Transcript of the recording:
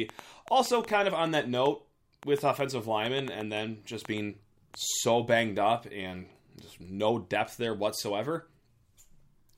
Also, kind of on that note, with offensive linemen and then just being so banged up and just no depth there whatsoever.